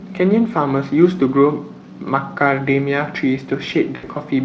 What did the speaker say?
Kenyan farmers used to grow macadamia trees to shade their coffee